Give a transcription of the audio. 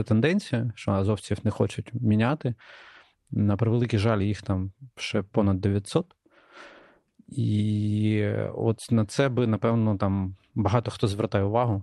тенденція, що азовців не хочуть міняти. На превеликий жаль, їх там ще понад 900. І от на це би, напевно, там багато хто звертає увагу,